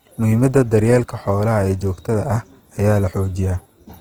Muhiimadda daryeelka xoolaha ee joogtada ah ayaa la xoojiyaa.